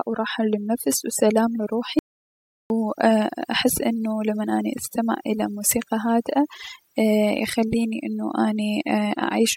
و راحة للنفس و سلام لروحي وو اي احس انو لمن اني استمع لموسيقى هادئة، ايي- يخليني انو اني اعيش